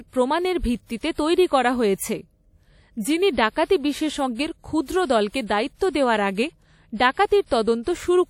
প্রমাণের ভিত্তিতে তৈরি করা হয়েছে, যিনি ডাকাতি বিশেষজ্ঞের ক্ষুদ্র দলকে দায়িত্ব দেওয়ার আগে ডাকাতির তদন্ত শুরু